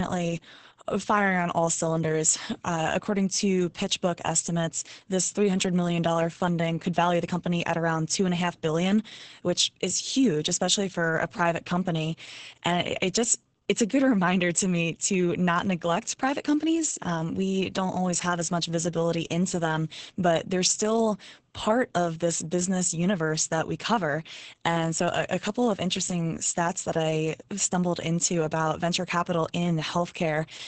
definitely firing on all cylinders. Uh, according to PitchBook estimates, this $300 million funding could value the company at around $2.5 billion, which is huge, especially for a private company. And it, it just it's a good reminder to me to not neglect private companies. Um, we don't always have as much visibility into them, but they're still part of this business universe that we cover. And so, a, a, couple of interesting stats that I stumbled into about venture capital in healthcare.